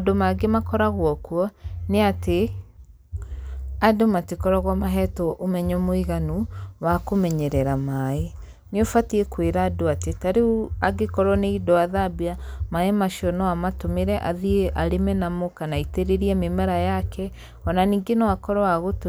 mangĩ makoragwo kuo, nĩ atĩ, andũ matikoragwo mahetwo ũmenyo mũiganu wa kũmenyerera maĩ, nĩ ũbatie kwĩra andũ atĩ ta rĩu angĩkorwo nĩ indo athambia, maĩ macio no amatũmĩre athiĩ arĩme namo kana aitĩrĩrie mĩmera yake, ona ningĩ no akorwo agũtũmĩra